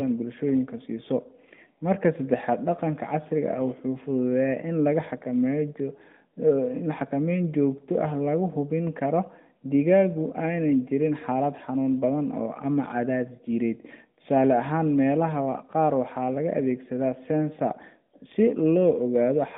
bulshooyinka siiso. Marka saddexaad, dhaqanka casriga ah wuxuu fududeeyaa in la helo xakameyn joogto ah oo lagu hubin karo in digaagu aanay ku jirin xaalad xanuun badan ama cadaadis jireed. Tusaale ahaan, meelaha qaar waxaa la adeegsadaa sensor si loo ogaado